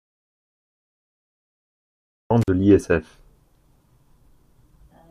de l’ISF.